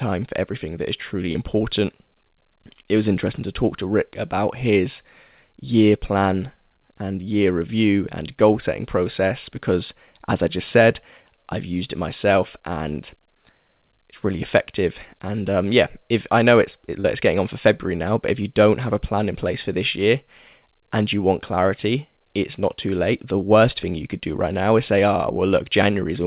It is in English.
time for everything that is truly important. It was interesting to talk to Rick about his year plan and year review and goal setting process because, as I just said, I've used it myself and it's really effective. And um, yeah, if I know it's it's getting on for February now, but if you don't have a plan in place for this year and you want clarity, it's not too late. The worst thing you could do right now is say, ah, well, look, January is